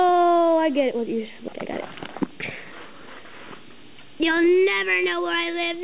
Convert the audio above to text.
Oh, I get it what you're supposed Okay, I got it. You'll never know where I live.